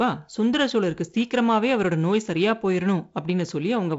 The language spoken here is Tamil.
சுந்தர சோழருக்கு சீக்கிரமாகவே அவரோட நோய் சரியாக போயிடணும் அப்படின்னு சொல்லி அவங்க